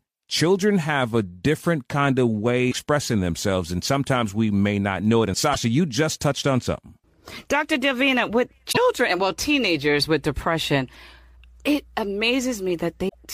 children have a different kind of way expressing themselves. And sometimes we may not know it. And Sasha, you just touched on something. Dr. Delvina, with children, well, teenagers with depression, it amazes me that they